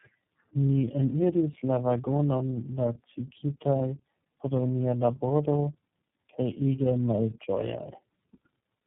Ni eniris la vagonon lacigitaj pro nia laboro kaj ege malĝojaj.